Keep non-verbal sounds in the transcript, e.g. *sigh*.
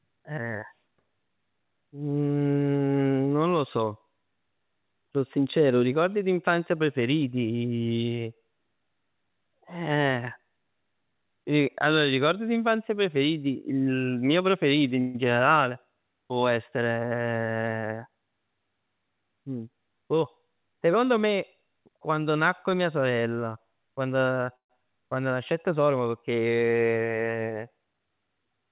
Eh, *hesitation* non lo so. Sò sincero. I ricordi di infazia preferiti. *hesitation* Allora i ricordi di infanzia preferiti, il mio preferito in generale, può essere *hesitation* boh. Secondo me quando nacque mia sorella, quand quando nascett sorm pecchè